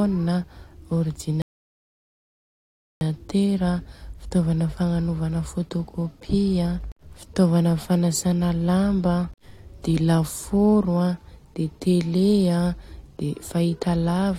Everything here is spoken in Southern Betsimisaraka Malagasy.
an, ordinateur an, fotôvana fagnanovana photocopie, fotôvana fanasana lamba an, de lafôrô an, de télé an, de fahita lavitra